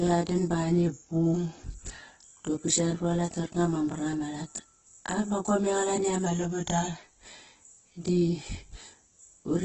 adar ba ani bung dokopsi an dualat na qarkanga ma mar nga ma lat. Ama gome qalani ama lavada di, uri